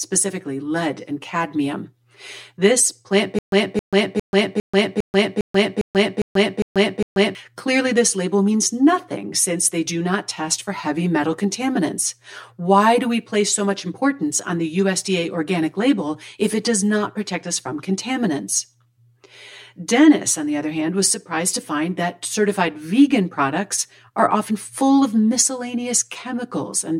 specifically lead and cadmium. This plant based Clearly, this label means nothing since they do not test for heavy metal contaminants. Why do we place so much importance on the USDA organic label if it does not protect us from contaminants? Dennis, on the other hand, was surprised to find that certified vegan products are often full of miscellaneous chemicals and